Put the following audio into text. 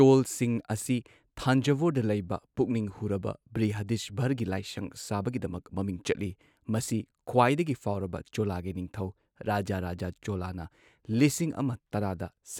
ꯆꯣꯂꯁꯤꯡ ꯑꯁꯤ ꯊꯥꯟꯖꯚꯨꯔꯗ ꯂꯩꯕ ꯄꯨꯛꯅꯤꯡ ꯍꯨꯔꯕ ꯕ꯭ꯔꯤꯍꯗꯤꯁꯚꯔꯒꯤ ꯂꯥꯏꯁꯪ ꯁꯥꯕꯒꯤꯗꯃꯛ ꯃꯃꯤꯡ ꯆꯠꯂꯤ꯫ ꯃꯁꯤ ꯈ꯭ꯋꯥꯏꯗꯒꯤ ꯐꯥꯎꯔꯕ ꯆꯣꯂꯥꯒꯤ ꯅꯤꯡꯊꯧꯔꯥꯖꯥ ꯔꯥꯖꯥ ꯆꯣꯂꯥꯅ ꯂꯤꯁꯤꯡ ꯑꯃ ꯇꯔꯥꯗ